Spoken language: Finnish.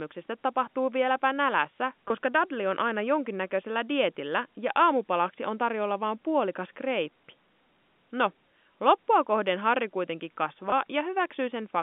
tapahtuu vieläpä nälässä, koska Dudley on aina jonkinnäköisellä dietillä ja aamupalaksi on tarjolla vain puolikas kreippi. No, Loppua kohden Harri kuitenkin kasvaa ja hyväksyy sen